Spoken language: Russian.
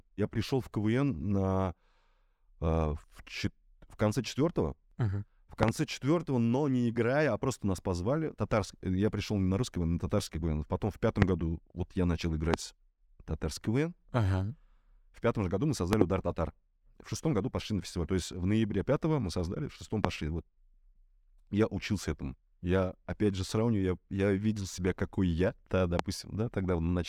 я пришел в КВН на, а, в, чет... в конце четвертого. Uh-huh. В конце четвертого, но не играя, а просто нас позвали. Татарск... Э, я пришел не на русский а на татарский КВН. Потом в пятом году вот я начал играть татарский КВН. Uh-huh. В пятом же году мы создали «Удар татар». В шестом году пошли на фестиваль. То есть в ноябре пятого мы создали, в шестом пошли. Вот я учился этому. Я, опять же, сравниваю, я, я видел себя, какой я, да, допустим, да, тогда на